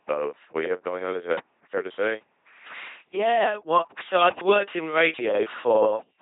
of what you have going on. Is that fair to say? Yeah, Well, so I'd worked in radio for